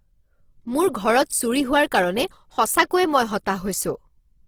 মোৰ ঘৰত চুৰি হোৱাৰ কাৰণে সঁচাকৈয়ে মই হতাশ হৈছোঁ।